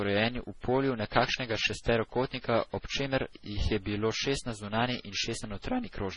razporejeni v polju nekakšnega šesterokotnika, ob čemer jih je bilo šest na zunanji in šest na notranji